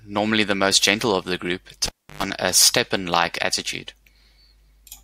normally the most gentle of the group, on a Stepan-like attitude.